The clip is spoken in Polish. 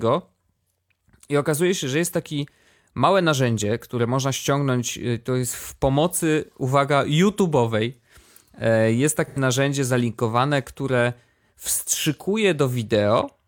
tego? I okazuje się, że jest taki małe narzędzie, które można ściągnąć, e, to jest w pomocy, uwaga, YouTube'owej. E, jest takie narzędzie zalinkowane, które wstrzykuje do wideo